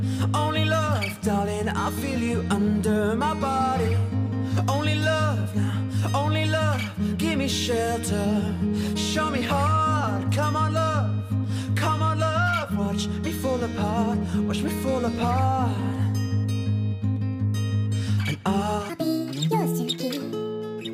only love, darling, I feel you under my body. Only love now, only love, give me shelter, show me heart. apart Watch me fall apart And I'll be yours to keep